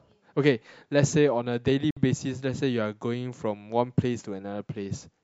okay let's say on a daily basis let's say you are going from one place to another place